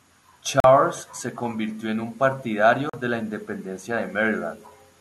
Charles se convirtió en un partidario de la independencia de Maryland.